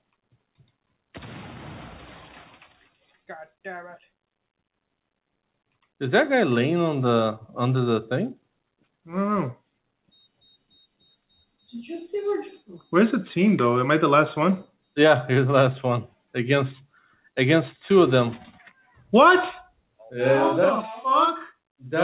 God damn it. Is that guy laying on the under the thing? know. Did you see where? Where's the team though? Am I the last one? Yeah, you're the last one against against two of them. What? Yeah, what the fuck? That was a